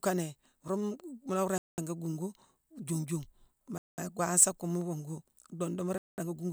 kanéye, ruune moo ringi guungu juunjuungh. Maa yéck gwansack kune mu wuugu duundune. Mu ringi